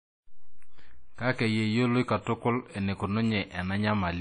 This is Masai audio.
Kake yeyioloi katukul enekununye ena nyamali.